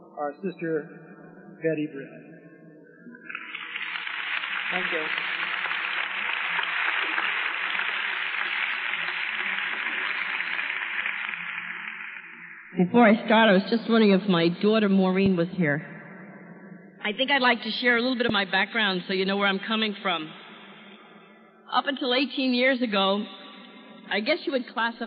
our sister Betty Brennan. Thank you. Before I start, I was just wondering if my daughter Maureen was here. I think I'd like to share a little bit of my background so you know where I'm coming from. Up until 18 years ago, I guess you would classify